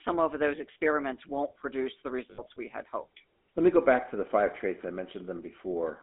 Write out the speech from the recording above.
some of those experiments won't produce the results we had hoped? Let me go back to the five traits I mentioned them before